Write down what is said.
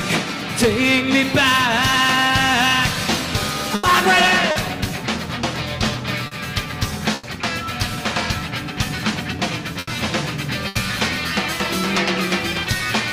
Take me back. I'm ready.